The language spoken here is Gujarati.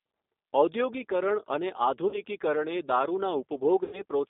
ઔઘોગીકરણ અને આધુનિકીકરણે દારૂના ઉપભોગને